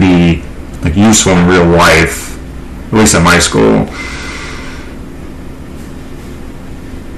be like useful in real life, at least at my school.